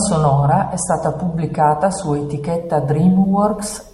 sonora è stata pubblicata su etichetta DreamWorks